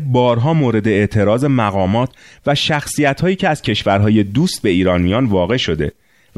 بارها مورد اعتراض مقامات و شخصیت هایی که از کشورهای دوست به ایرانیان واقع شده